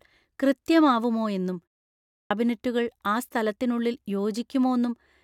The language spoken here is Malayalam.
കൃത്യമാവുമോയെന്നും, കാബിനറ്റുകൾ ആ സ്ഥലത്തിനുള്ളിൽ യോജിക്കുമോന്നും